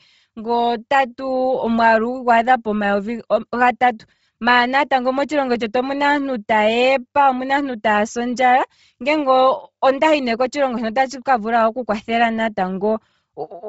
ngoo tatu, omwaalu ike gwadha pomayovi gatatu, maala motshilongo tshetu omuna aantu ta yeepa, omuna aantu taasi ondjala, ngeenge ondahi kosthilongo hono otatshi ka vula naatango